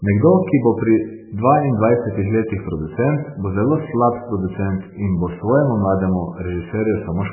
Nekdo, ki bo pri dvaindvajsetih letih producent, bo zelo slab producent in bo svojemu mlademu režiserju samo